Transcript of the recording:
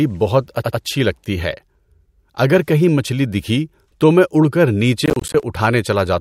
بہت اچھی لگتی ہے، اگر کہیں مچھلی دکھی تو میں اُڑ کر نیچے اُسے اُٹھانے چلا جاتا